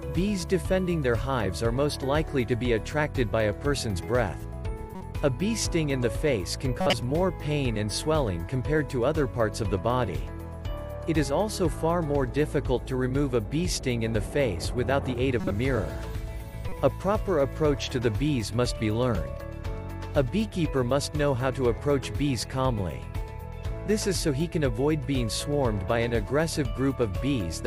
Bees defending their hives are most likely to be attracted by a person's breath. A bee sting in the face can cause more pain and swelling compared to other parts of the body. It is also far more difficult to remove a bee sting in the face without the aid of a mirror. A proper approach to the bees must be learned. A beekeeper must know how to approach bees calmly. This is so he can avoid being swarmed by an aggressive group of bees